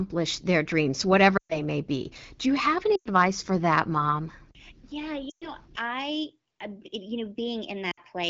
accomplish their dreams, whatever they may be. Do you have any advice for that, Mom? Yeah, you I uh, you know being in that